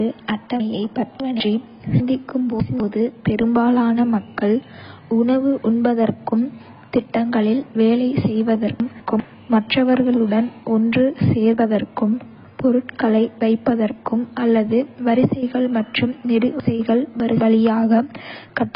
அட்டவணையைப் பற்றி சிந்திக்கும் போது, ​​பெரும்பாலான மக்கள் உணவு உண்பதற்கும், திட்டங்களில் வேலை செய்வதற்கும், மற்றவர்களுடன் ஒன்று சேர்வதற்கும். பொருட்களை வைப்பதற்கும் அல்லது வரிசைகள் மற்றும் நெடுவரிசைகள் வழியாக